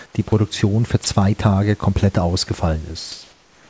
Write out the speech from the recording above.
die Produktion für zwei Tage komplett ausgefallen ist?